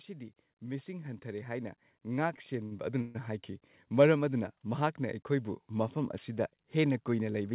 ꯉꯁꯤꯗꯤ ꯃꯤꯁꯤꯡ ꯍꯟꯊꯔꯦ ꯍꯥꯏꯅ ꯉꯥꯛꯁꯦꯟꯕ ꯑꯗꯨꯅ ꯍꯥꯏꯈꯤ꯫ ꯃꯔꯝ ꯑꯗꯨꯅ ꯃꯍꯥꯛꯅ ꯑꯩꯈꯣꯏꯕꯨ ꯃꯐꯝ ꯑꯁꯤꯗ ꯍꯦꯟꯅ ꯀꯨꯏꯅ ꯂꯩꯕ